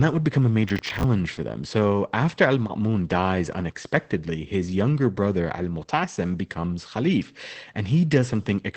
that would become a major challenge for them. So after Al Ma'mun dies unexpectedly, his younger brother Al Mutasim becomes Khalif, and he does something